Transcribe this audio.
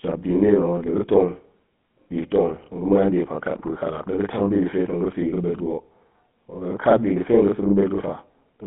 jap bi nɗe no ho la ga̱ tong bi tong, tong ga̱ ma̱an de pue kalak ɗe ga̱ tang bi ga̱fe tong ga̱ sa̱a̱ i ga̱ ɓet ga̱ ho, toh la ga̱ kat bi ga̱fe nga̱ sa̱a̱ ga̱ ɓet ga̱ fa, tong